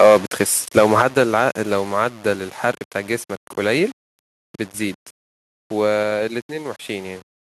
اه بتخس لو معدل الع... لو معدل الحرق بتاع جسمك قليل بتزيد والاتنين وحشين يعني